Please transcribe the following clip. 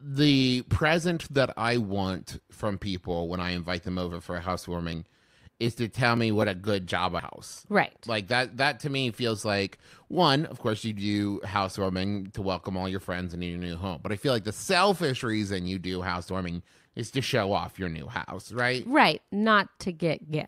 the present that I want from people when I invite them over for a housewarming is to tell me what a good job I've house. Right. Like that that to me feels like one, of course you do housewarming to welcome all your friends in your new home. But I feel like the selfish reason you do housewarming is to show off your new house, right? Right, not to get